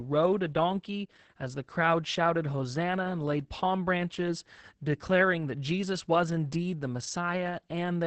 rode a donkey as the crowd shouted hosanna and laid palm branches, declaring that Jesus was indeed the Messiah and